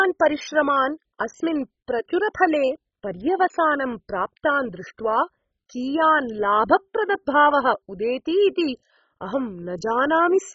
परिश्रमान् अस्मिन् प्रचुरफले पर्यवसानं प्राप्तान् दृष्ट्वा कियान् लाभप्रदभावः उदेति इति अहं न जानामि